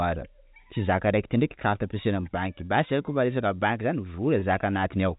ity zaka raiky ity ndreka carte ampiasana amin'ny banky, basy kôfa resaka banky zany vola zaka anatiny ao,